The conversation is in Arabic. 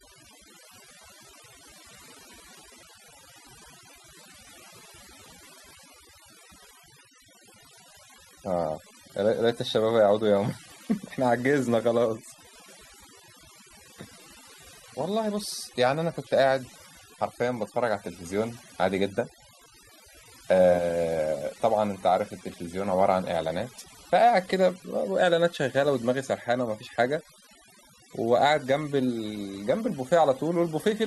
آه يا ليت يا ليت الشباب يعودوا يوم إحنا عجزنا خلاص والله بص يعني أنا كنت قاعد حرفيا بتفرج على التلفزيون عادي جدا آه طبعا انت عارف التلفزيون عبارة عن اعلانات فقاعد كده اعلانات شغالة ودماغي سرحانة ومفيش حاجة وقاعد جنب ال... جنب البوفيه على طول والبوفيه فيه